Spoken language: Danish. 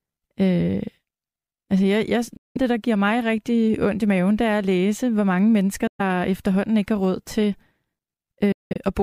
Øh, altså jeg, jeg, det, der giver mig rigtig ondt i maven, det er at læse, hvor mange mennesker, der efterhånden ikke har råd til øh, at